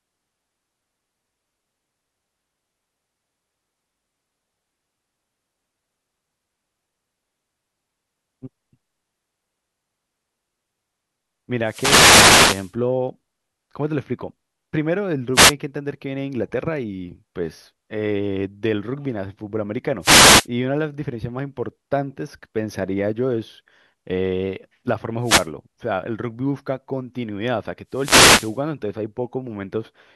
Mira que, por ejemplo, ¿cómo te lo explico? Primero, el rugby hay que entender que viene de Inglaterra y pues eh, del rugby nace el fútbol americano. Y una de las diferencias más importantes que pensaría yo es eh, la forma de jugarlo. O sea, el rugby busca continuidad, o sea, que todo el tiempo esté jugando, entonces hay pocos momentos